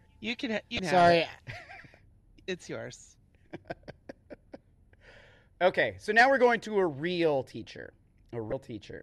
You can ha- you have Sorry. it's yours. okay, so now we're going to a real teacher. A real teacher.